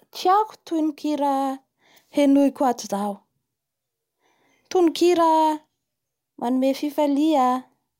Tiako tonokalonao toy ka azoko anotania anao nanao akory ny nahazahaoanao aingampanahay